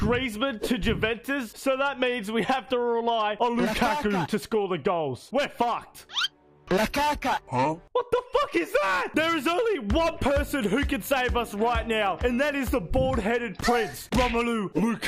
Griezmann to Juventus, so that means we have to rely on Lukaku to score the goals. We're fucked. Lukaku. Huh? What the fuck is that? There is only one person who can save us right now, and that is the bald-headed prince, Romelu